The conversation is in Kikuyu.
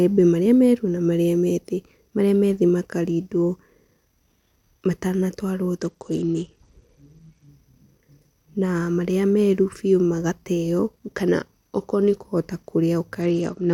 maembe marĩa meru na marĩa methĩ, marĩ methĩ makarindwo, matana twarwo thoko-inĩ, na marĩa meru biũ magateyo, kana okorwo nĩũkuhota kũrĩa ũkarĩa, na